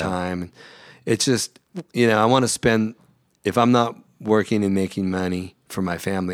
time. It's just, you know, I want to spend, if I'm not working and making money for my family.